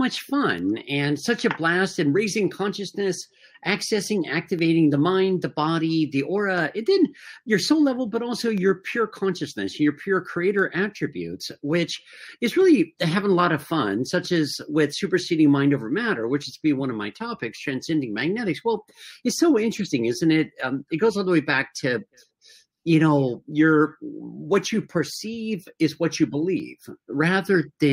much fun and such a blast and raising consciousness, accessing, activating the mind, the body, the aura, it did your soul level, but also your pure consciousness, your pure creator attributes, which is really having a lot of fun, such as with superseding mind over matter, which is be one of my topics, transcending magnetics. Well, it's so interesting, isn't it? Um, it goes all the way back to you know your what you perceive is what you believe rather